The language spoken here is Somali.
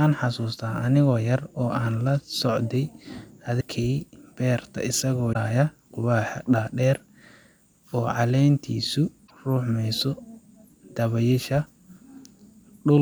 aan xasusta anigo yar oo an lasocdhe adeerkey beerta isago jarayo quwaxa dadeer oo calentisu ruxmeyso dawesha